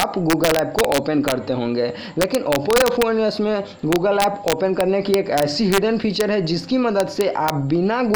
आप Google app को open करते होंगे लेकिन ओप्पो या फोन एस में गूगल ऐप ओपन करने की एक ऐसी हिडन फीचर है जिसकी मदद से आप बिना